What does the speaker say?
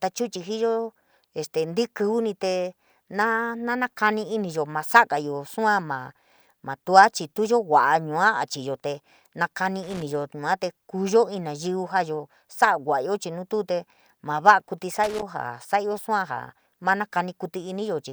chuchi jiiyo, este ntí kiuni tee na nakani iniyo maa sa’agayo sua, mas chii tuu yoo va’a yua a chiiyo te nakami iniyo, yuate kuyo in nayiu te jaayo sa’a va’ayo chii nu tuu te maa va’a kuítí so’ayo nu sua jaa ma mokaani iniyo chii